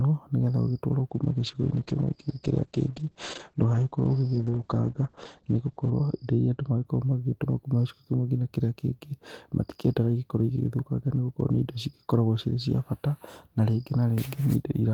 nĩ getha ũgĩtwaro kuma gĩcigo-inĩ kĩmwe ngina kĩrĩa kĩngĩ ndũgagĩkorwo ũgĩgĩthũkanga, nĩgũkorwo indo iria andũ magĩkoragwo magĩ tũma kuma gĩcigo-inĩ kĩmwe ngina kĩrĩa kĩngĩ matikĩendaga ikorwo igĩthũkanga nĩgũkorwo nĩ indo cigĩ koragwo cicia bata na rĩngĩ na rĩngĩ nĩ indo